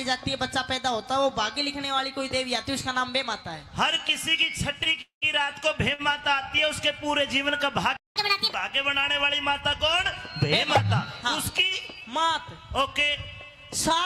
जाती है बच्चा पैदा होता है वो भाग्य लिखने वाली कोई देवी आती है उसका नाम बे माता है हर किसी की छठी की रात को भे माता आती है उसके पूरे जीवन का भाग्य बनाती है भाग्य बनाने वाली माता कौन भे, भे माता हाँ। उसकी मात ओके सास